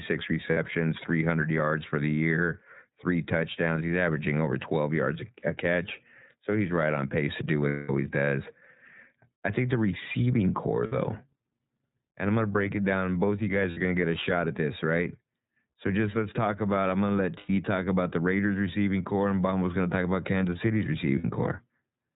receptions, 300 yards for the year, three touchdowns. He's averaging over 12 yards a catch, so he's right on pace to do what always does. I think the receiving corps, though, and I'm going to break it down, and both you guys going to get a shot at this, right? So just let's talk about. I'm gonna let T talk about the Raiders receiving corps, and Bombo's gonna talk about Kansas City's receiving corps.